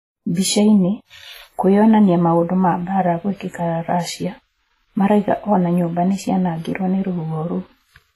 Mbica-ini: kwĩyonania maũndũ ma mbaara gũĩkĩka Russia. Marauga o na nyũmba nĩ cianangirũo nĩ rũhuho rũu.